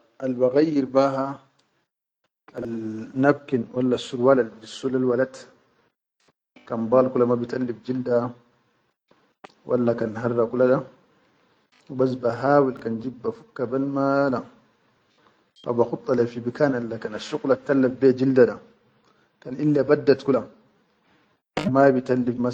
al ba gayyari be ha al napkin walla al surwal al bidissu lel walad kan bal kula ma bi talif jilda walla kan harr kula da, hubas ba hawil kan jid bafukka bel mala haw ba khuda leyi fi bikan alla kan shuqulal tallaf leya jilda da kan ille baddat kula, mabi talleef